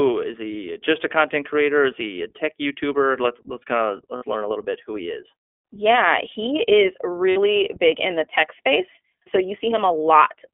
Is he just a content creator? Is he a tech YouTuber? Let's let's kind of let's learn a little bit who he is. Yeah, he is really big in the tech space. So you see him a lot